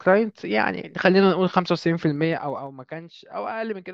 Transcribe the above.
الكلاينت يعني خلينا نقول 95% او او ما كانش او اقل من كده